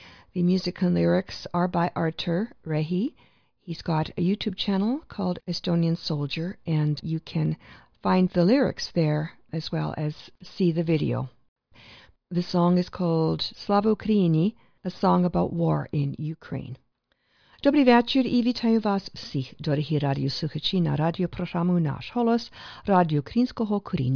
The music and lyrics are by Artur Rehi. He's got a YouTube channel called Estonian Soldier, and you can find the lyrics there as well as see the video. The song is called Slavo Ukraini, a song about war in Ukraine. Dobri večer i vas Was wszystkich, radiju suheći na radioprogramu Naš holos, radio krinskog korinja,